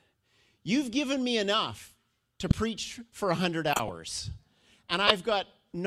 You've given me enough to preach for 100 hours, and I've got